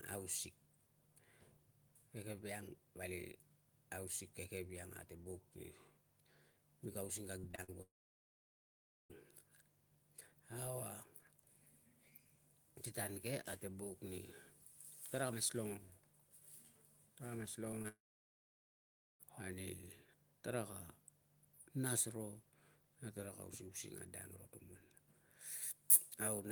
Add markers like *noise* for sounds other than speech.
hausik e keviang vali hausik, e keviang. Ate buk ni mika using kag dang Au a ti tan ke, ate buk ni tara mas longong, tara mas longong ani taraka nas ro na taraka usiusing a dang ro tuman *noise* au